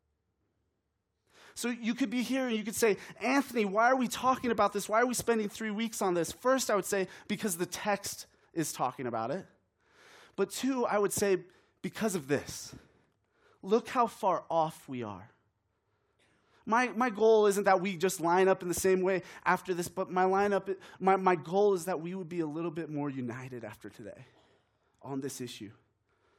So you could be here and you could say, Anthony, why are we talking about this? Why are we spending three weeks on this? First, I would say, because the text is talking about it. But two, I would say, because of this. Look how far off we are. My, my goal isn't that we just line up in the same way after this, but my lineup, my, my goal is that we would be a little bit more united after today on this issue.